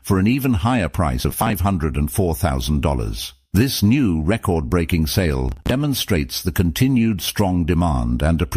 for an even higher price of $504,000. This new record-breaking sale demonstrates the continued strong demand and